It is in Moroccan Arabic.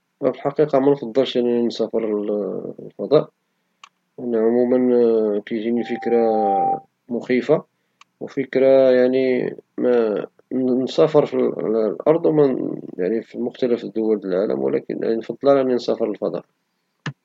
في الحقيقة منفضلشي نسافر للفضاء لأن عموما كيجيني فكرة مخيفة وفكرة ما - نسافر في الأرض يعني في مختلف دول العالم على أنني نسافر للفضاء.